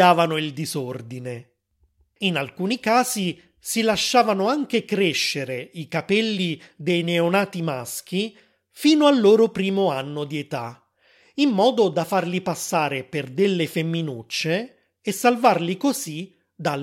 odiavano il disordine. In alcuni casi si lasciavano anche crescere i capelli dei neonati maschi fino al loro primo anno di età, in modo da farli passare per delle femminucce e salvarli così dalle